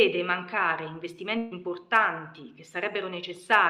vede mancare investimenti importanti che sarebbero necessari